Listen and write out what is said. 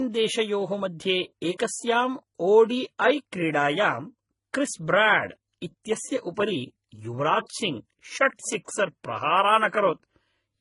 मध्ये एकस्याम् O D I क्रीडायां क्रिस् ब्राड् इत्यस्य उपरि युवराज् सिङ्घ् षट् सिक्सर् प्रहारान् अकरोत्